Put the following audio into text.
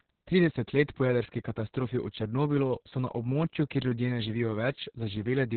Trideset let po jedrski katastrofi v Černobilu, so na območju, kjer ljudje ne živijo več, zaživele